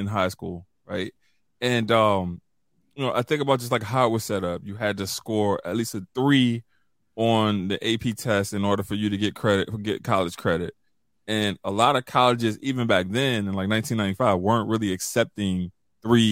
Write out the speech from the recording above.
high school, right? And um, you know, I think about just like how it was set up. You had to score at least a three on the AP test in order for you to get credit, get college credit. And a lot of colleges, even back then in like 1995, weren't really accepting